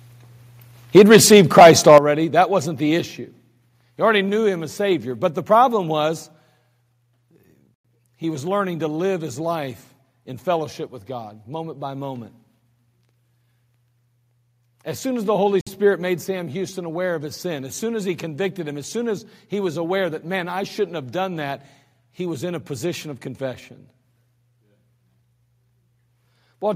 he'd received christ already that wasn't the issue he already knew him as savior but the problem was he was learning to live his life in fellowship with god moment by moment as soon as the Holy Spirit made Sam Houston aware of his sin, as soon as he convicted him, as soon as he was aware that, man, I shouldn't have done that, he was in a position of confession. Well, I'll